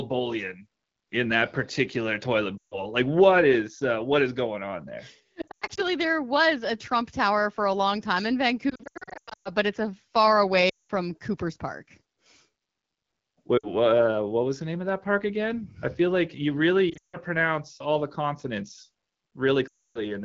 bullion in that particular toilet bowl. Like what is uh, what is going on there? Actually, there was a Trump Tower for a long time in Vancouver, uh, but it's a far away from Cooper's Park. Wait, uh, what was the name of that park again? I feel like you really you got to pronounce all the consonants really clearly in